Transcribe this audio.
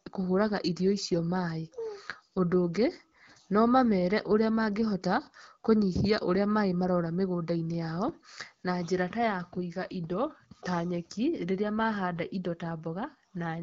kũhũraga irio icio maaĩ. Ũndũ ũngĩ, no mamere ũrĩa mangĩhota kũnyihia ũrĩa maaĩ marora mĩgũnda-inĩ yao, na njĩra ta ya kũiga indo ta nyeki, rĩrĩa mahanda indo ta mboga na